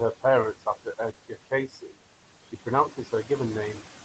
her parents after Edgar Cayce, she pronounces her given name